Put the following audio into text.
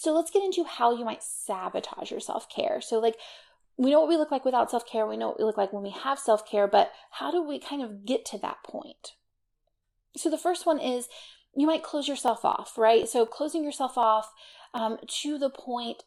So let's get into how you might sabotage your self care. So, like, we know what we look like without self care, we know what we look like when we have self care, but how do we kind of get to that point? So, the first one is you might close yourself off, right? So, closing yourself off um, to the point